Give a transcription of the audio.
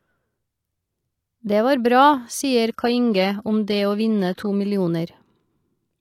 - Det var bra, sier Kai Inge om det å vinne 2 millioner.